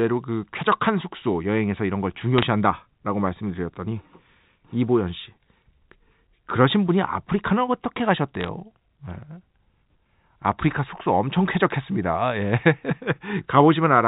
그 쾌적한 숙소 여행에서 이런 걸 중요시한다라고 말씀을 드렸더니 이보연 씨 그러신 분이 아프리카는 어떻게 가셨대요? 예. 아프리카 숙소 엄청 쾌적했습니다. 예. 가보시면